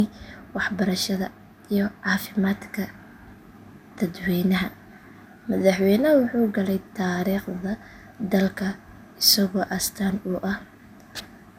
waxbarashada iyo caafimaadka dadweynaha. Madaxweynahan wuxuu galay taariikhda dalka isagoo astaan u ah